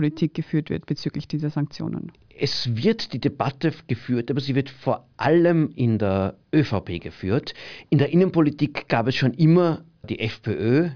Innenpolitik geführt wird bezüglich dieser Sanktionen? Es wird die Debatte geführt, aber sie wird vor allem in der ÖVP geführt. In der Innenpolitik gab es schon immer die FPÖ,